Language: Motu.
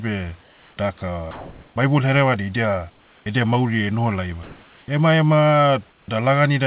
beh, daka, bible herevadia idia, edia mauri enoho laiva. Ema ema, da lagani